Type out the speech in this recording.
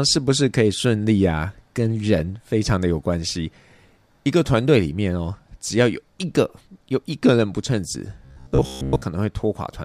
是不是可以顺利啊，跟人非常的有关系。一个团队里面哦。只要有一个有一个人不称职，都很有可能会拖垮团